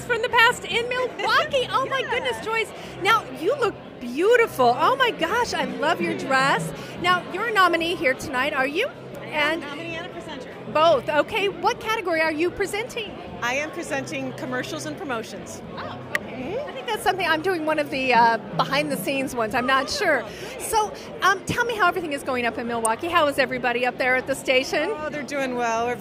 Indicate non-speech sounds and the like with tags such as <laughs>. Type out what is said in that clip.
from the past in Milwaukee. <laughs> Oh my yeah. goodness, Joyce. Now you look beautiful. Oh my gosh, I love your dress. Now you're a nominee here tonight, are you? and nominee and a presenter. Both. Okay, what category are you presenting? I am presenting commercials and promotions. Oh, okay. I think that's something I'm doing one of the uh, behind the scenes ones. I'm not sure. So um, tell me how everything is going up in Milwaukee. How is everybody up there at the station? Oh, they're doing well. We're